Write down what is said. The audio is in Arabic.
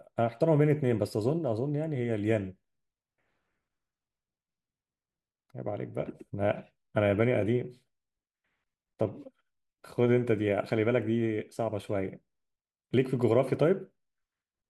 انا احترم بين اتنين بس اظن اظن يعني هي الين عيب عليك بقى انا انا ياباني قديم طب خد انت دي خلي بالك دي صعبة شوية ليك في الجغرافيا طيب